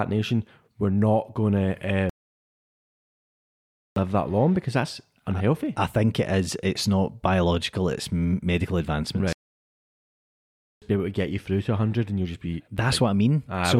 nation we're not gonna um live that long because that's unhealthy? I, I think it is. It's not biological. It's m- medical advancements. be able to get you through to hundred, and you'll just be. That's like, what I mean. Ah, I, so,